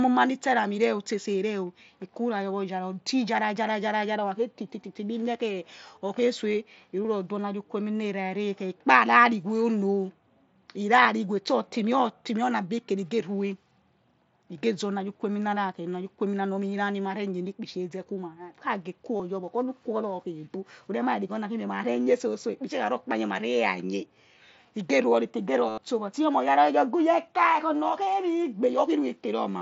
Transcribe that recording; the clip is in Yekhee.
omi amuma nitse̱ erami rer o̱ ste ese rer o̱ kura your wor eya or ti ya ra yara yara okhakei titititi ni meh khe okhe soẹ he ru ror du̱ oni ayikwe enmi na era re ikparari weh uno̱ o̱ he ra̱ ri weh stor ti meh o na be kherehe ghe ruwe he ghe ki oni ayi ukuwe eminara ni mukpicha eza ku ma kha ghe quo̱ your o̱ onu khu or ra okhei gbu̱ ureh ma irigho na kha ghe quo your o̱ onu khu or ra okhei gbu̱ ureh ma irigho na khei meie ma re nye mara ma rii era oye ne ghe rue ri teh ne ghe ror stor wo iyomah or ri oyomgu ye kai onor okhei mi gbe your khi iri kero